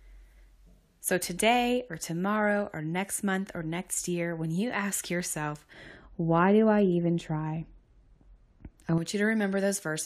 So, today or tomorrow or next month or next year, when you ask yourself, why do I even try? I want you to remember those